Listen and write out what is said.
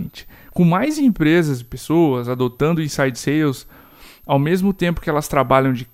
Com mais empresas e pessoas adotando inside sales, ao mesmo tempo que elas trabalham de